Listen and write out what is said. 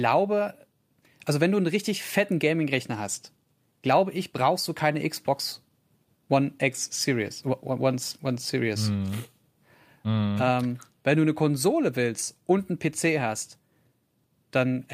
glaube, also wenn du einen richtig fetten Gaming-Rechner hast, glaube ich, brauchst du keine Xbox One X Series. One, One Series. Mhm. Mhm. Ähm, wenn du eine Konsole willst und einen PC hast, dann